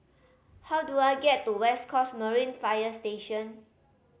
how do I get to West Coast Marine Fire Station